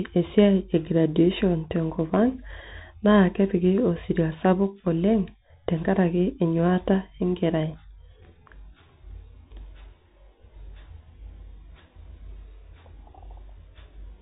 eisiai e graduation te nkop ang',naa kepiki osirua sapuk oleng'.tenkaraki enyuaata enkerai.